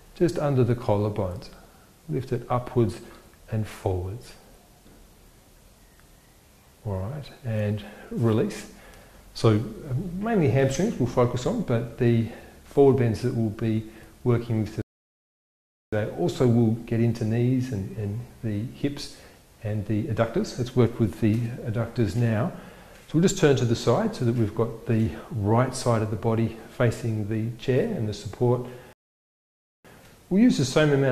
just under the collarbones. Lift it upwards and forwards. All right, and release. So um, mainly hamstrings we'll focus on, but the forward bends that we'll be working with today also will get into knees and, and the hips and the adductors. Let's work with the adductors now. So we'll just turn to the side so that we've got the right side of the body facing the chair and the support We'll use the same amount